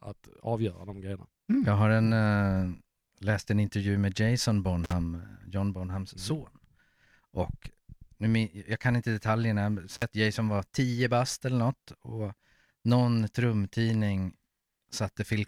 att avgöra de grejerna. Mm. Jag har en uh läste en intervju med Jason Bonham, John Bonhams mm. son. Och nu, jag kan inte detaljerna, säg att Jason var tio bast eller något och någon trumtidning satte Phil